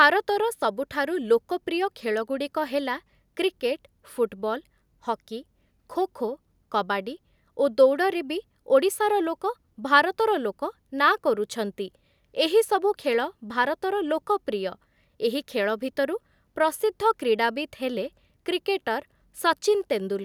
ଭାରତର ସବୁଠାରୁ ଲୋକପ୍ରିୟ ଖେଳଗୁଡ଼ିକ ହେଲା cricket, football, hockey, kho kho, kabaddi ଓ ଦୌଡ଼ରେ ବି ଓଡ଼ିଶାର ଲୋକ, ଭାରତର ଲୋକ ନାଁ କରୁଛନ୍ତି, ଏହିସବୁ ଖେଳ ଭାରତର ଲୋକପ୍ରିୟ, ଏହି ଖେଳ ଭିତରୁ ପ୍ରସିଦ୍ଧ କ୍ରୀଡ଼ାବିତ ହେଲେ କ୍ରିକେଟର ସଚିନ ତେନ୍ଦୁଲକର